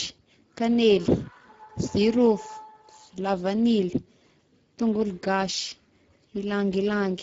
kanely, jirofo, lavanily, tongolo gasy, ilangilangy,